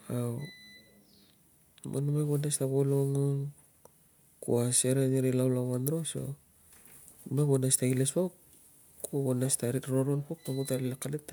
Au, man numai kuo mas ta kua, kua serei nei ri lomlomon ro so numai kua nas ta iles yauk ku nas ta fi roron puk ku tan la aka lit ta